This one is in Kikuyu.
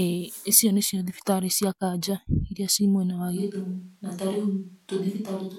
Icio nĩcio thibitarĩ cia kanja ĩria cia mwena wa gĩthumo na tarĩu tũthibitarĩ tũtũ